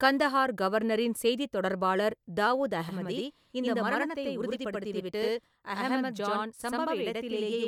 கந்தஹார் கவர்னரின் செய்தித் தொடர்பாளர் தாவூத் அஹ்மதி இந்த மரணத்தை உறுதிப்படுத்திவிட்டு, அகமது-ஜான் சம்பவ இடத்திலேயே